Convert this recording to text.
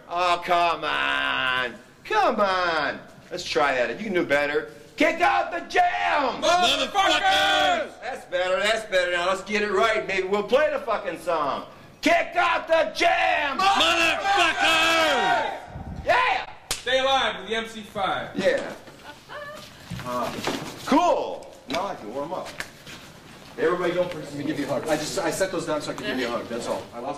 Oh, come on! Come on! Let's try that. You can do better. Kick out the jams, Motherfuckers! Motherfuckers! That's better, that's better. Now let's get it right. Maybe we'll play the fucking song. Kick out the jam! Motherfuckers! Yeah! Stay alive with the MC5. Yeah. Um, cool! Now I can warm up. Everybody go not forget to give you a hug. I just I set those down so I can give you a hug. That's all. I lost